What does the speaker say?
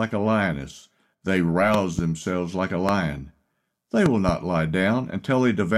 like a lioness. They rouse themselves like a lion. They will not lie down until they devour